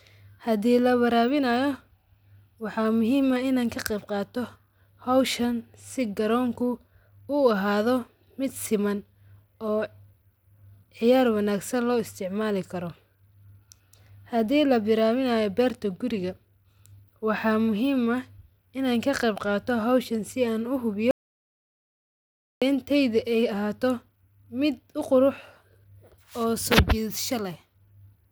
Hadi lawarawinayo waxa muhiim eeh inan ka qayb qato hawshan si garoonko u ahadho mid siman oo xiyar wangsan loo isticmali karoo. Hadii lawarawinayo beerta guriga waxaa muhiim ah ina ka qayb qaato hawshan si an uhubiyo beentaydi ay ahato mid uqurux oo soo jidhasha leeh.